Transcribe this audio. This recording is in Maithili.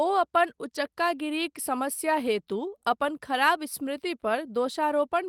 ओ अपन उचक्कागिरीक समस्या हेतु अपन खराब स्मृति पर दोषारोपण